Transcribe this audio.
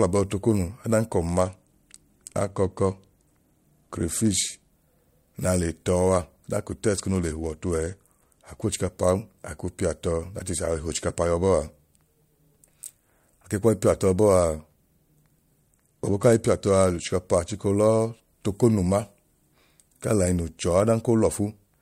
l'abọ yọọ t'okonu odan k'ọma, akọkọ, crayfish, na le tọọ a odan k'utẹst kunu le huọ ọtuẹẹ akw'ochikapaa wu aku pia tọọ that is ayọi h'ochikapaa yọbọa, akwọi pia tọọ bọọ aa gbọbu kai pia tọọ a ochikapaa achiko lọ t'okonu ma ka lainu chọọ adan ko lọfu